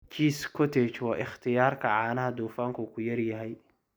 Cheese Cottage waa ikhtiyaarka caanaha dufanku ku yar yahay.